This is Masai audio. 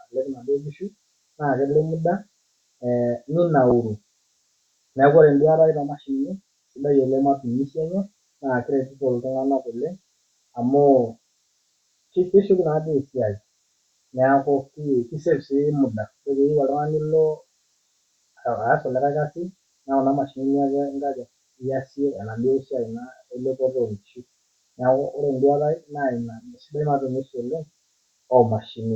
alep inaduoo kishu naa kelo emuda ninauru neeku oree enduata aii too mashinini sidai oleng' mashinini naa keiretito iltung'anak oleng, amuu ketishu naa esiai neeku kei save sii muda piilo oltung, ani aas kulie kasin naa kuna mashinini naake inkaja iyasie enaduoo siai naa elepoto oo nkishu neeku ore enduata aii naa esidai taa oshi oleng' ina siai oomashinini.